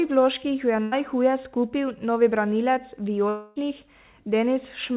vložkih jo je najhuje skupil novi branilec vijoličnih Denis